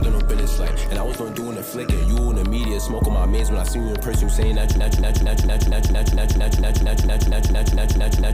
on business, like, and I was gonna do in the flick You in the media, smoke on my mans when I see you in person, you saying that you It's